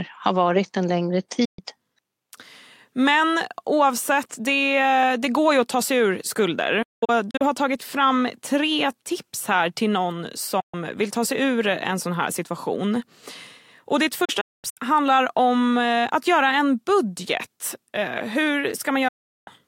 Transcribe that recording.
har varit en längre tid. Men oavsett, det, det går ju att ta sig ur skulder. Och du har tagit fram tre tips här till någon som vill ta sig ur en sån här situation. Och ditt första tips handlar om eh, att göra en budget. Eh, hur ska man göra